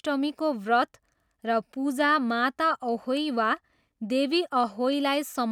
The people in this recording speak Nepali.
अष्टमीको व्रत र पूजा माता अहोई वा देवी अहोईलाई